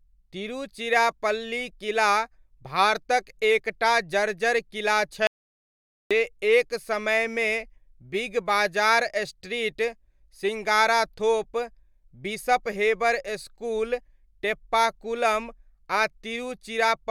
तिरुचिरापल्ली किला भारतक एक टा जर्जर किला छै जे एक समयमे big bazaar street, Singarathope, bishop Heber school, Teppakulam, आ तिरुचिरापल्ली